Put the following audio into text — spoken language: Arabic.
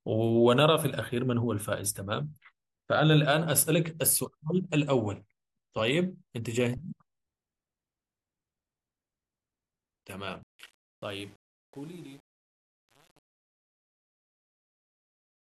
ونرى في الأخير من هو الفائز تمام فأنا الآن أسألك السؤال الأول طيب أنت جاهز تمام طيب قولي لي هل الموز يحتوي على